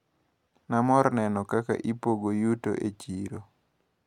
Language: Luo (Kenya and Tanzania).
Namor neno kaka ipogo yuto e chiro.